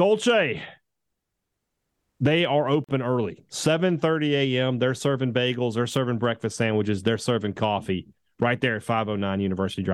Dolce, they are open early, 7.30 a.m. They're serving bagels. They're serving breakfast sandwiches. They're serving coffee right there at 509 University